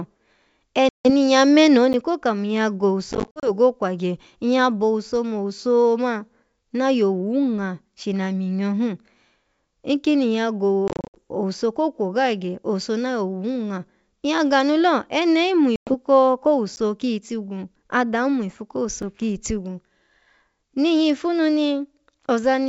eneni nyya meno oni ko kuma-nyya go owuso ko yogo kwagye, nyya bo owuso mo owuso man na yowun nga shina minye hun inkini nyya go-owuso ko kwogo agye, owuso na yowun nga nyya gamu lo, ene hin man-ifu ko-ko owuso kiyi tigwu adan manifu ko owuso kiyi tigwu ni nyyifu, nu ni oza ni